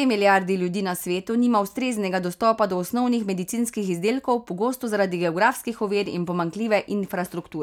milijardi ljudi na svetu nima ustreznega dostopa do osnovnih medicinskih izdelkov, pogosto zaradi geografskih ovir in pomanjkljive infrastrukture.